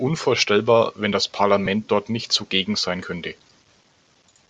unvorstellbar, wenn das Parlament dort nicht zugegen sein könnte.